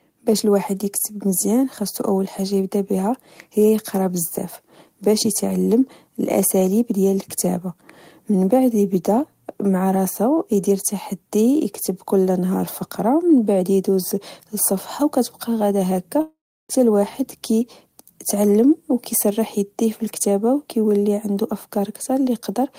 باش الواحد يكتب مزيان خاصو أول حاجة يبدا بيها عي يقرى بزاف، باش يتعلم الأساليب ديال الكتابة، من بعد يبدا معا راسو يدير تحدي، يكتب كل نهار فقرة، من بعد يدوز لصفحة، وكتبقا غادا هاكا حتى الواحد كي تعلم وكيسرح إيديه في الكتابة وكيولي عندو أفكار كتر ليقدر